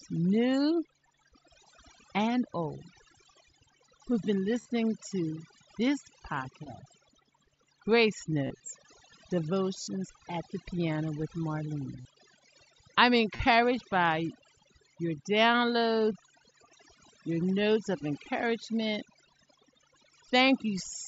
new and old, who've been listening to this podcast, Grace Notes Devotions at the Piano with Marlene. I'm encouraged by your downloads, your notes of encouragement, Thank you